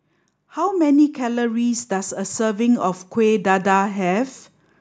how many calories does a serving of kueh dadar have